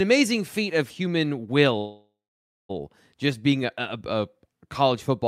amazing feat of human will just being a, a, a college football